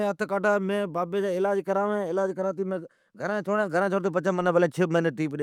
مین بابی جا علاج کراتی گھرین چھوڑین پچھی بھلین منین تین سالا ٹیپ ڈی